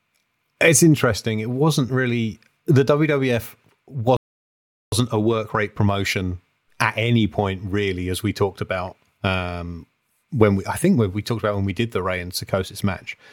it's interesting. It wasn't really the WWF wasn't a work rate promotion at any point, really, as we talked about um, when we, I think when we talked about when we did the Rey and Psychosis match.